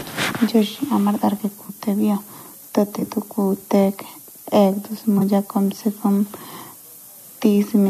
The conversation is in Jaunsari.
जेश हमारे डार्के कुतो। ते तेतुक कुतेक एक दस मुज बी ए। कम से कम तीस